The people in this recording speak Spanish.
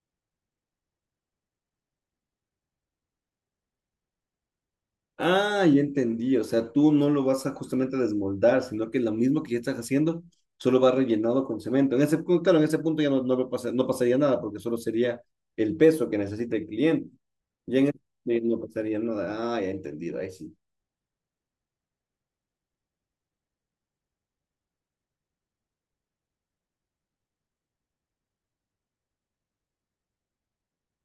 Ah, ya entendí. O sea, tú no lo vas a justamente desmoldar, sino que lo mismo que ya estás haciendo, solo va rellenado con cemento. En ese, pu- claro, en ese punto ya no, no, lo pasa- no pasaría nada, porque solo sería el peso que necesita el cliente. Ya en ese no pasaría nada. Ah, ya entendido. Ahí sí.